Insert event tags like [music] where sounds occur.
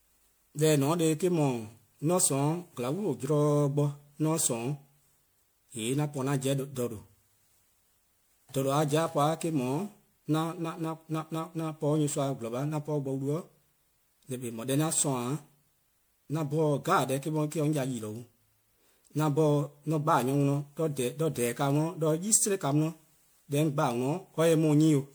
deh :eh :ne-a 'o :nenen' eh-: 'dhu :mor 'on :sorn :glaa'e: zorn bo, :moe 'on :sorn, :yee' 'an po 'an 'jeh :dha :due'. :dha :due' po-eh eh-: 'dhu, [hesitation] 'an po 'de nyorsoa, :gwlor :baa' 'an po 'de or bo wlu-' deh 'an :sorn-a, 'an 'bhorn deh 'jeh eh-: 'ye 'on ya-dih :yi-dih 'o, 'an 'bhorn :mor 'on dhele: nyor dih 'de :dhehehn: ka 'di 'de 'yi 'sluh ka 'di, deh 'on dhele-a dih or 'ye-eh 'on 'yi 'o,